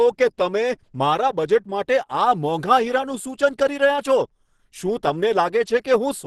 કે તમે મારા બજેટ માટે આ મોંઘા હીરાનું સૂચન કરી રહ્યાં છો! શું તમને લાગે છે કે હું